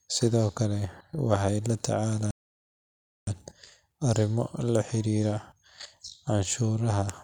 sidoo kale waxay la tacaalaan arrimo la xiriira canshuuraha